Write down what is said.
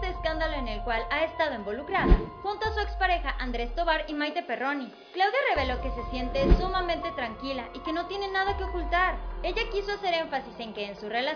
escándalo en el cual ha estado involucrada, junto a su expareja Andrés Tobar y Maite Perroni, Claudia reveló que se siente sumamente tranquila y que no tiene nada que ocultar. Ella quiso hacer énfasis en que en su relación